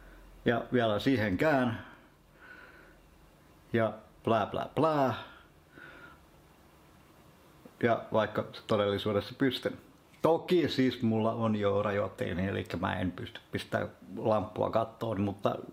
ja vielä siihenkään ja bla bla bla. ja vaikka todellisuudessa pystyn. Toki siis mulla on jo rajoitteinen, eli mä en pysty pistämään lamppua kattoon, mutta